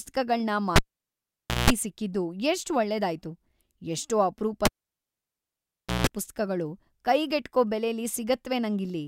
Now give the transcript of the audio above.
ಪುಸ್ತಕಗಳ್ನ ಸಿಕ್ಕಿದ್ದು ಎಷ್ಟ್‌ ಒಳ್ಳೇದಾಯ್ತು! ಎಷ್ಟೋ ಅಪರೂಪದ್ದು ಪುಸ್ತಕಗಳು ಕೈಗೆಟ್ಕೋ ಬೆಲೆಲಿ ಸಿಗತ್ವೆ ನಂಗಿಲ್ಲಿ.